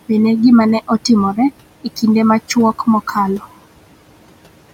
gima ne otimore e kinde machuok mokalo